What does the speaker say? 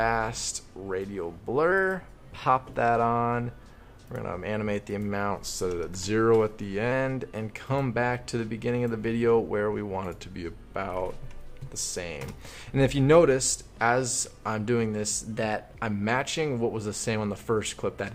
fast radial blur. Pop that on. We're gonna um, animate the amount, set it at zero at the end, and come back to the beginning of the video where we want it to be about the same. And if you noticed, as I'm doing this, that I'm matching what was the same on the first clip that